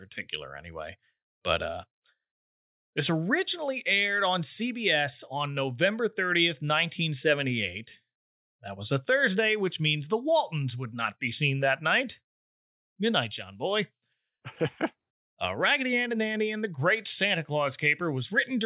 particular, anyway. But uh, this originally aired on CBS on November 30th, 1978. That was a Thursday, which means the Waltons would not be seen that night. Good night, John Boy. uh, Raggedy Ann and Andy and the Great Santa Claus Caper was written,